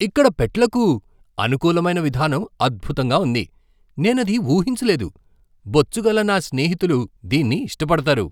ఇక్కడ పెట్లకు అనుకూలమైన విధానం అద్భుతంగా ఉంది, నేనది ఊహించలేదు. బొచ్చుగల నా స్నేహితులు దీన్ని ఇష్టపడతారు!